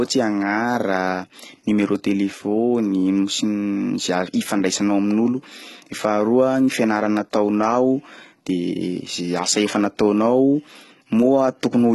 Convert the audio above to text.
ohatsy hoe agnara, numéro telefaony m- sy zay azo ifandraisanao amin'olo; i faharoa ny fianarana ataonao de zay asa efa nataonao moa tokony ho